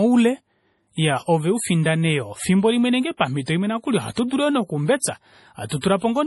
moule iya ove ufindane fimbo limwe ile pamito imwe ohatudulu yoo noku besa hatu tulapo